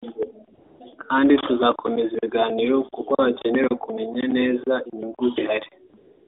kandi tuzakomeza ibiganiro kuko hakenewe kumenya neza inyungu zihari